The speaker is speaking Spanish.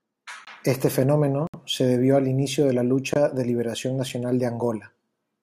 Este fenómeno, se debió al inicio de la Lucha de Liberación Nacional de Angola.